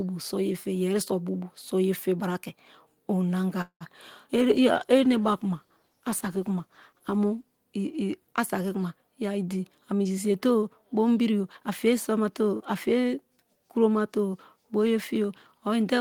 soyefi yeriso obubu soye tibra ke orina-anga ene ba-a kuma asaki kuma amu asaki kuma ye idi a minji ye te-o a fiye krumate-o bo ye fi-o or inde